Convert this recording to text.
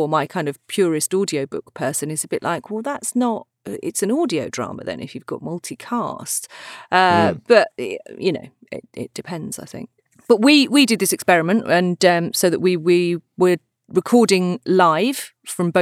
my kind of purist audiobook person is a bit like, well, that's not uh, it's an audio drama then if you've got multicast. Uh, mm. But eh, you know, it, it, depends. I think. But we we did this experiment, and um, so that we we were recording live from